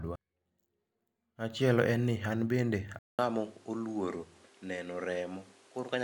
Machielo en ni an bende ang'ama oluoro neno remo koro ka